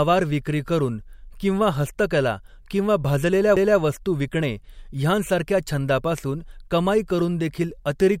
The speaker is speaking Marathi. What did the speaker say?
आवार विक्री करून, किंवा हस्तकला किंवा भाजलेल्या वस्तू विकणे ह्यांसारख्या छंदापासून कमाई करूनदेखिल अतिरिक्त